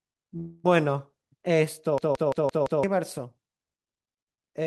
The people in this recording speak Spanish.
Bueno, esto, universo,